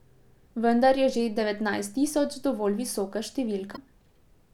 Vendar je že devetnajst tisoč dovolj visoka številka.